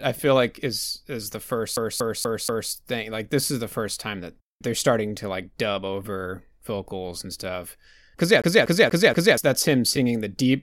I feel like is is the first thing. Like this is the first time that they're starting to like dub over vocals and stuff. Cuz yeah, that's him singing the deep